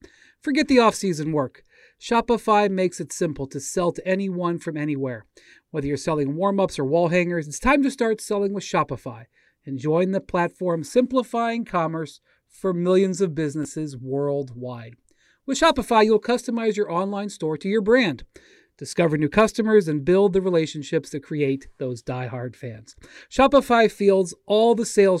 Forget the off season work. Shopify makes it simple to sell to anyone from anywhere. Whether you're selling warm ups or wall hangers, it's time to start selling with Shopify and join the platform simplifying commerce for millions of businesses worldwide. With Shopify, you'll customize your online store to your brand discover new customers, and build the relationships that create those die-hard fans. Shopify fields all the sales